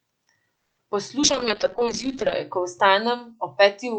Poslušam jo takoj zjutraj, ko vstanem, ob peti